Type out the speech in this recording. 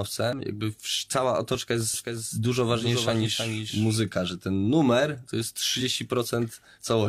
streamowcem, jakby cała otoczka jest dużo ważniejsza niż muzyka, że ten numer to jest 30% całości,